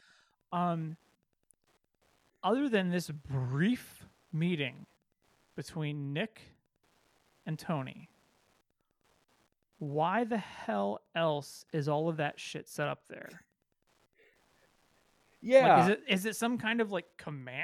Um, other than this brief meeting between Nick and Tony, why the hell else is all of that shit set up there? Yeah. Like, is it is it some kind of like command